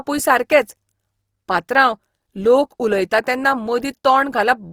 बापूय सारकेच. पात्रांव, लोक उलयता तेन्ना मदीं तोंड घालप